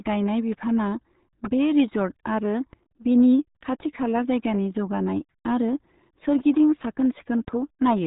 गायनाय बिफानआ बे रिजर्ट आरो बिनि खाथिखाला जायगानि जौगानाय आरो सोरगिदिं साखोन सिखोनखौ नायो।